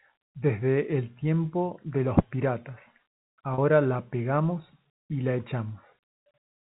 desde el tiempo de los piratas. ahora la pegamos y la echamos